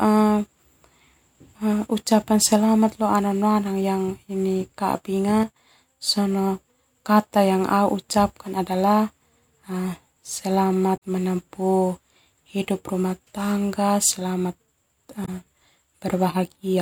Ucapan selamat leo au nonoana yang kabing sona kata yang au ucapakan selamat menempuh hidup rumah tangga selamat berbahagia.